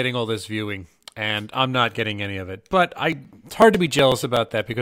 getting all this viewing and I'm not getting any of it. But I it's hard to be jealous about that because